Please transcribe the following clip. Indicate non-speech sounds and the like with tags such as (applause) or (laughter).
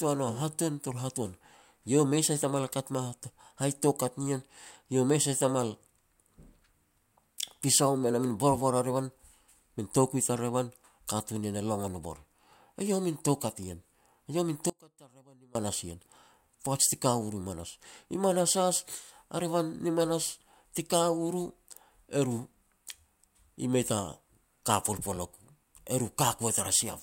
no, hatuan tur hatuan, iau mei sai ta mala kat ma ta hai toukat nien. Iau mei sai ta mal (noise) pisau mea na min borbor a revan, min toukui tara revan, katun nien e longon u bor. Eiau a min toukat ien, iau a min manas nien. Poaj ti ka u ru i manas. I manas has, a revan ni manas, ti ka u ru, e ru i mei ta ka polpolok u, eru i ka ku a tara sia